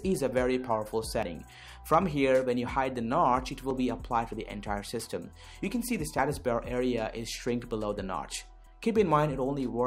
is a very powerful setting. From here, when you hide the notch, it will be applied to the entire system. You can see the status bar area is shrink below the notch. Keep in mind it only works